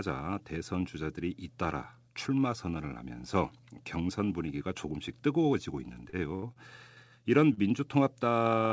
대선 주자들이 잇따라 출마 선언을 하면서 경선 분위기가 조금씩 뜨거워지고 있는데요. 이런 민주통합당을